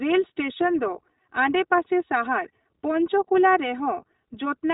ᱨᱮᱞᱥᱴᱮᱥᱚᱱ ᱫᱚ ᱟᱰᱮᱯᱟᱥᱮ ᱥᱟᱦᱟᱨ ᱯᱚᱧᱪᱚᱠᱩᱞᱟ ᱨᱮᱦᱚᱸ ᱡᱚᱛᱱᱟᱣᱮ